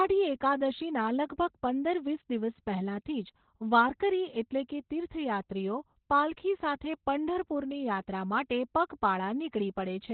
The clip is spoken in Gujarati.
એકાદશીના લગભગ પંદર વીસ દિવસ પહેલાથી જ વાર્કરી એટલે કે તીર્થયાત્રીઓ પાલખી સાથે પંઢરપુરની યાત્રા માટે પગપાળા નીકળી પડે